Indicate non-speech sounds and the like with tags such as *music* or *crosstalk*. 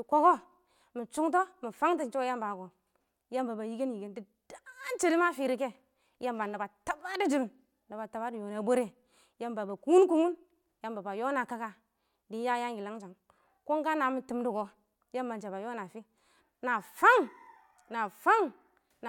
koko mɪ chungtɔ mɪ fangtɔ shɔ Yamba kɔ, Yamba ba yɪkɛn yɪkɛn dɪ daan shɪdɔ ma fɪrkɛ, Yamba naba taba dɔ yoon a bwere yamba ba kʊngʊn kʊngʊn, Yamba ba yoon a kakka dɪ ya yam yɪlanshang kʊn nami tɪmtɔ kɔ Yamba ba yoon a fɪ na fang na fang *noise*